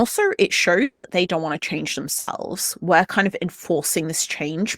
also, it shows that they don't want to change themselves. We're kind of enforcing this change